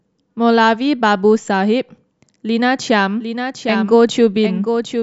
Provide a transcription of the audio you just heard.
Moulavi Babu Sahib Lina Chiam and Goh Qiu Bin